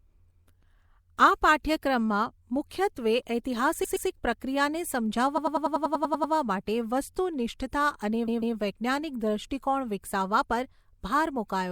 આ પાઠ્યક્રમમાં મુખ્યત્વે ઐતિહાસિક પ્રક્રિયાને સમજાવવા માટે વસ્તુનિષ્ઠતા અને વૈજ્ઞાનિક દૃષ્ટિકોણ વિકસાવવા પર ભાર મુકાયો